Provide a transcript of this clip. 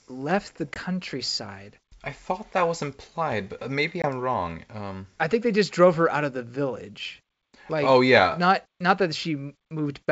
left the countryside. I thought that was implied, but maybe I'm wrong. Um, I think they just drove her out of the village. Like, oh yeah, not not that she moved